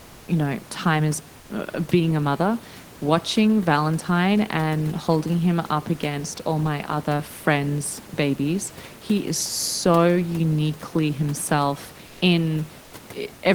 you know, time as uh, being a mother, watching Valentine and holding him up against all my other friends' babies, he is so uniquely himself in